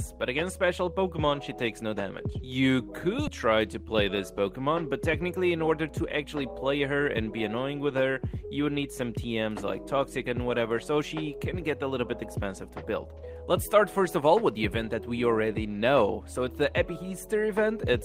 but against special Pokemon she takes no damage. You could try to play this Pokemon, but technically in order to actually play her and be annoying with her, you would need some TMs like Toxic and whatever, so she can get a little bit expensive to build. Let's start first of all with the event that we already know. So it's the Epic Easter event, it's